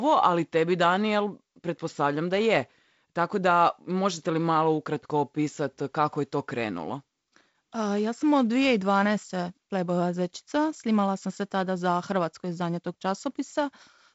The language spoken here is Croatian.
ali tebi, Daniel, pretpostavljam da je. Tako da, možete li malo ukratko opisati kako je to krenulo? Ja sam od 2012. plebova zečica, slimala sam se tada za hrvatsko izdanje tog časopisa,